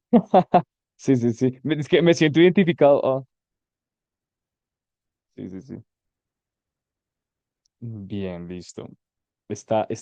Sí, sí, sí. Me- Es que me siento identificado. Ah, sí, sí, sí. Bien, listo. Esta, esta